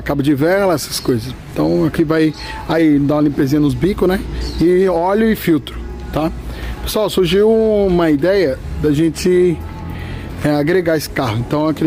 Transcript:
cabo de vela, essas coisas. Então que vai aí dar uma limpezinha nos bicos, né? E óleo e filtro, tá? Pessoal, surgiu uma ideia da gente é, agregar esse carro, então